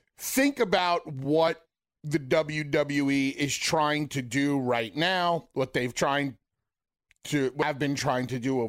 think about what the WWE is trying to do right now, what they've trying to I've been trying to do